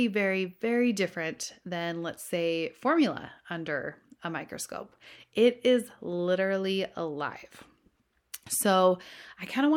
very, very different than, let's say, formula under a microscope. It is literally alive. So, I kind of